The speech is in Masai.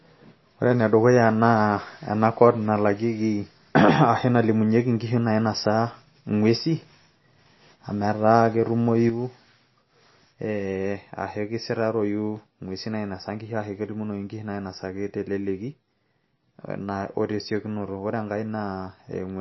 ore ene dukuya naa ena code nalakieki, ashu nalimunyeki, nkishu naisnosa ng'uesi amu etaa ketumoyu, ashu kisitaroyu, nguesin naainosa nkishu, ashu kelimunoyu, nkishu nainosa ng'uesin telelki o tesiokinoto. ore enkae naa eimu